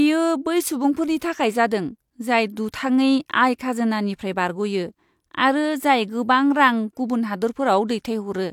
बेयो बै सुबुंफोरनि थाखाय जादों, जाय दुथाङै आय खाजोनानिफ्राय बारग'यो आरो जाय गोबां रां गुबुन हादोरफोराव दैथायहरो!